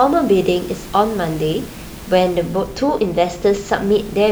formal bidding is on Monday when the two investors submit their